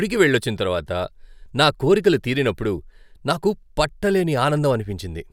గుడికి వెళ్ళొచ్చిన తర్వాత నా కోరికలు తీరినప్పుడు నాకు పట్టలేని ఆనందం అనిపించింది.